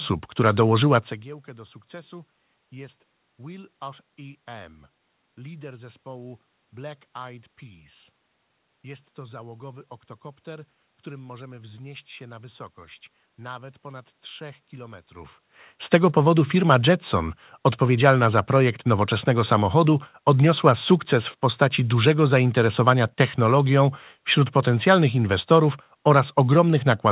osób, która dołożyła cegiełkę do sukcesu jest Will of E.M., lider zespołu Black Eyed Peas. Jest to załogowy oktokopter, którym możemy wznieść się na wysokość, nawet ponad 3 kilometrów. Z tego powodu firma Jetson, odpowiedzialna za projekt nowoczesnego samochodu, odniosła sukces w postaci dużego zainteresowania technologią wśród potencjalnych inwestorów oraz ogromnych nakładów